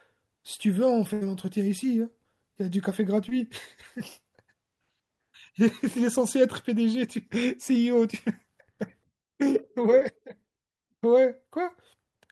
si tu veux, on fait un entretien ici. hein. Il y a du café gratuit. Il est censé être PDG, tu... CEO. tu- Ouais, ouais, quoi?